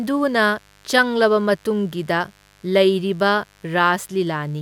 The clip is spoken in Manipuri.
ꯍꯤꯟꯗꯨꯅ ꯆꯪꯂꯕ ꯃꯇꯨꯡꯒꯤꯗ ꯂꯩꯔꯤꯕ ꯔꯥꯁ ꯂꯤꯂꯥꯅꯤ꯫